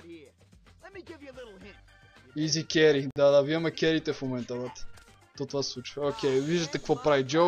Изи кери, да, да, вие ме керите в момента, бъд. То това се случва. Окей, okay, виждате какво прави